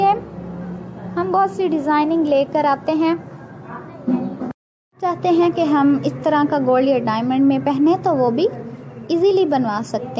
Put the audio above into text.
हम बहुत सी डिज़ाइनिंग लेकर आते हैं चाहते हैं कि हम इस तरह का गोल्ड या डायमंड में पहने तो वो भी इजीली बनवा सकते